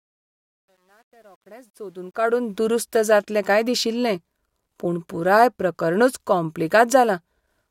खंय कितें बिगडलां तें रोखडेंच सोदून काडून दुरुस्त जातलें काय दिशिल्लें. पूण पुराय प्रकरणूच कोम्प्लिगाद जालां,